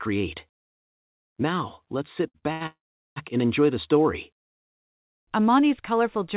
Now, let's sit back and enjoy the story. Amani's colorful